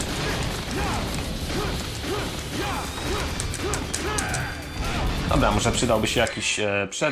Dobra, może przydałby się jakiś e, przedmiot.